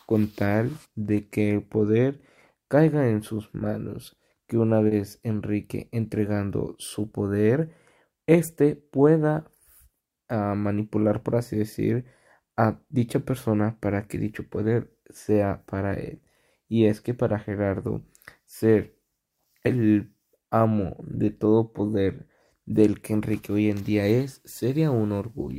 con tal de que el poder caiga en sus manos, que una vez Enrique entregando su poder, éste pueda ah, manipular, por así decir, a dicha persona para que dicho poder sea para él. Y es que para Gerardo ser el amo de todo poder del que Enrique hoy en día es sería un orgullo.